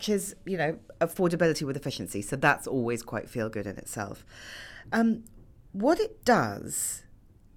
you know affordability with efficiency. So that's always quite feel good in itself. Um, what it does